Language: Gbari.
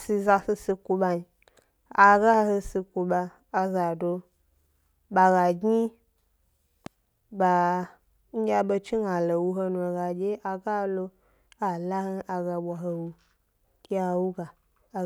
si za sisi ku ba n, a ga he si ku ba, azado ba ga gni ba ndye a be chni gna a lo wu he nu he ga la he m ba ga la he m ba ga bwa he wu n, ke ba wuga, a